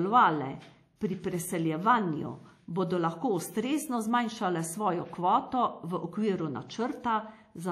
sodelovale pri preseljevanju, bodo lahko ustrezno zmanjšale svojo kvoto v okviru načrta za